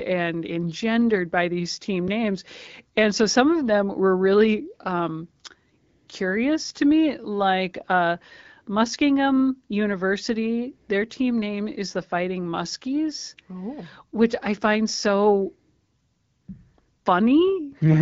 and engendered by these team names. And so some of them were really um, curious to me, like uh, Muskingum University, their team name is the Fighting Muskies, Ooh. which I find so funny yeah.